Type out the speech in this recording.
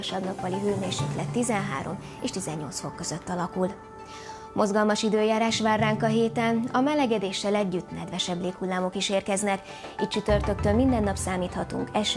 nappali hőmérséklet 13 és 18 fok között alakul. Mozgalmas időjárás vár ránk a héten, a melegedéssel együtt nedvesebb léghullámok is érkeznek, így csütörtöktől minden nap számíthatunk